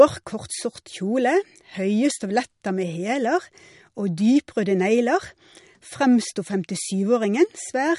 lårkort sort kjole, høye støvletter med hæler og dyprøde negler fremsto 57-åringen svært